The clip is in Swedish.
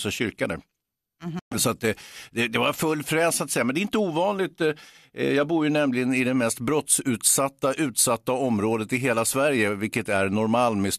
kyrka Mm -hmm. Så att det, det, det, var full fräs att säga, men det är inte ovanligt. Eh, Eh, jag bor ju nämligen i det mest brottsutsatta, utsatta området i hela Sverige, vilket är Norrmalm i